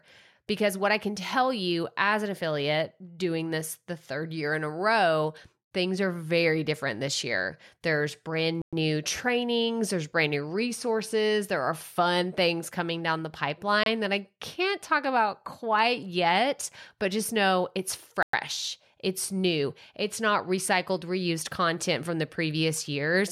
because what I can tell you as an affiliate doing this the third year in a row, things are very different this year. There's brand new trainings, there's brand new resources, there are fun things coming down the pipeline that I can't talk about quite yet, but just know it's fresh. It's new. It's not recycled, reused content from the previous years,